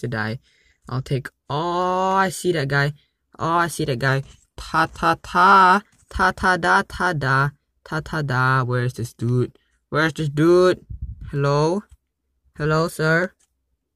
to die. I'll take. Oh, I see that guy. Oh, I see that guy. Ta ta ta. Ta ta da ta da. Ta ta da. Where's this dude? Where's this dude? Hello? Hello, sir?